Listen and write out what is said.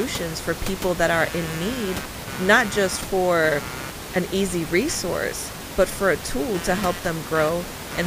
solutions for people that are in need, not just for an easy resource, but for a tool to help them grow and